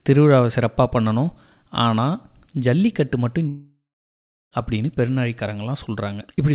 திருவிழாவை சிறப்பாக பண்ணணும் ஆனால் ஜல்லிக்கட்டு மட்டும் அப்படின்னு பெருநாழிக்காரங்களாம் சொல்கிறாங்க இப்படி